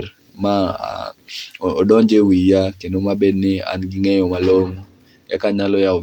ma odonj e wiya kendo mabedni an gi ngeyo malongo eka anyalo yao